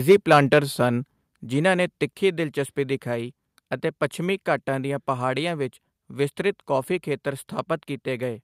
Planters ਸਨ ਜਿਨ੍ਹਾਂ ਨੇ ਤਿੱਖੀ ਦਿਲਚਸਪੀ ਦਿਖਾਈਅਤੇ ਪੱਛਮੀ ਘਾਟਾਂ ਦੀਆਂ ਪਹਾੜੀਆਂ ਵਿਚ ਵਿਸਤ੍ਰਿਤ ਕੌਫੀ ਖੇਤਰ ਸਥਪਾਤ ਕੀਤੇ ਗਏ।